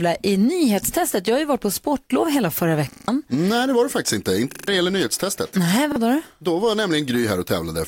i nyhetstestet. Jag har ju varit på sportlov hela förra veckan. Nej, det var du faktiskt inte. Inte när det gäller nyhetstestet. Nej, vad då? Då var nämligen Gry här och tävlade